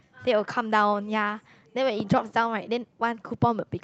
then will come down ya then when it drops down right then one coupon will be